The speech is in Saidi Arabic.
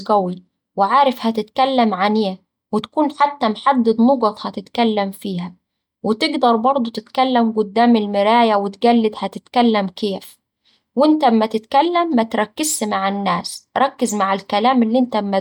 قوي وعارف هتتكلم عن إيه وتكون حتى محدد نقط هتتكلم فيها، وتقدر برضه تتكلم قدام المراية وتقلد هتتكلم كيف، وإنت أما تتكلم متركزش مع الناس ركز مع الكلام اللي إنت أما